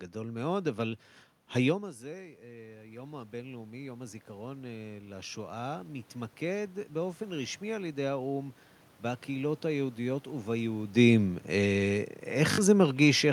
גדול מאוד, אבל היום הזה, היום הבינלאומי, יום הזיכרון לשואה, מתמקד באופן רשמי על ידי האו"ם בקהילות היהודיות וביהודים. אה, איך זה מרגיש, איך זה אה,